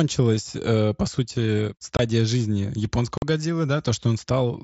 закончилась, э, по сути, стадия жизни японского Годзиллы, да, то, что он стал